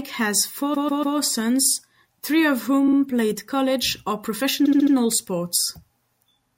has four sons, three of whom played college or professional sports.